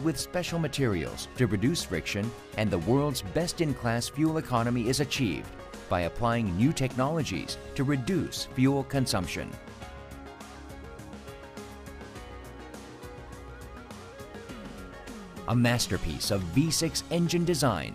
with special materials to reduce friction and the world's best-in-class fuel economy is achieved by applying new technologies to reduce fuel consumption. A masterpiece of V6 engine design,